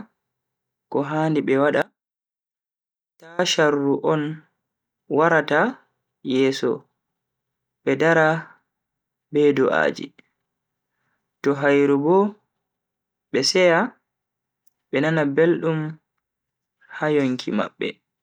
ko handi be wada. ta sharru on warata yeso be dara be du'aji, to hairu bo be seya be nana beldum ha yonki mabbe.